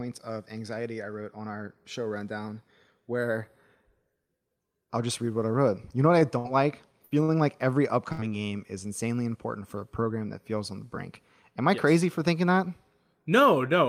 of anxiety I wrote on our show rundown where I'll just read what I wrote. You know what I don't like? Feeling like every upcoming game is insanely important for a program that feels on the brink. Am I yes. crazy for thinking that? No, no,